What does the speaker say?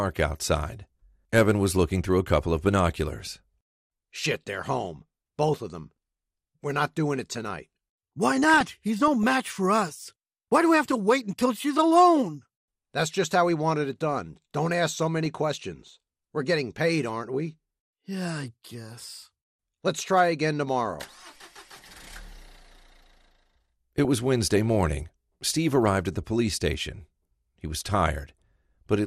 dark outside. Evan was looking through a couple of binoculars. Shit, they're home. Both of them. We're not doing it tonight. Why not? He's no match for us. Why do we have to wait until she's alone? That's just how we wanted it done. Don't ask so many questions. We're getting paid, aren't we? Yeah, I guess. Let's try again tomorrow. It was Wednesday morning. Steve arrived at the police station. He was tired but at